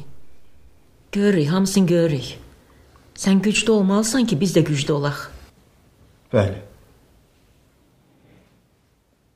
Görürük, hamısını görürük. Sən güclü olmalısan ki, biz də güclü olaq. Bəli.